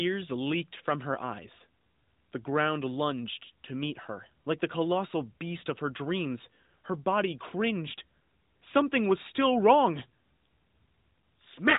Tears leaked from her eyes. The ground lunged to meet her. Like the colossal beast of her dreams, her body cringed. Something was still wrong. Smack!